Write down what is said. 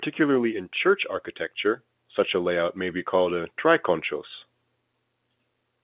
Particularly in church architecture, such a layout may be called a "triconchos".